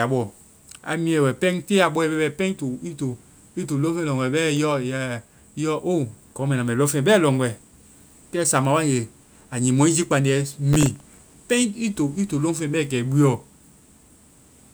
bɔ. A miɛe wɛ pɛŋ, te a bɔe wae pɛŋ i to lɔŋfeŋ lɔŋ wɛ bɛ i yɔ yɛ. I yɔ o, kɔ mbɛ na mbɛ lɔŋfeŋ bɛɛ lɔŋ wɛ. Kɛ sáama wae nge, a nyii mɔɛ jii kpandiɛ mi pɛŋ i to-i to lɔŋfɛŋ bɛ kɛ i buɛɔ.